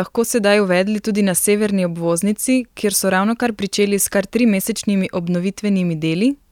lahko sedaj uvedli tudi na severni obvoznici, kjer so ravnokar pričeli s kar trimesečnimi obnovitvenimi deli?